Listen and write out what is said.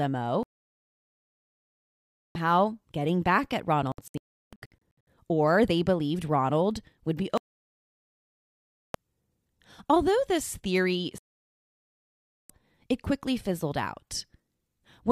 MO. somehow getting back at Ronald Senac, or they believed Ronald would be Although this theory it quickly fizzled out. When